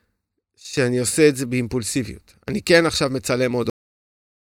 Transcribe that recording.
שאני עושה את זה באימפולסיביות. אני כן עכשיו מצלם עוד